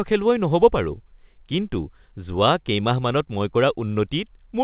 খেলুৱৈ নহ'ব পাৰো কিন্তু যোৱা কেইমাহমানত মই কৰা উন্নতিত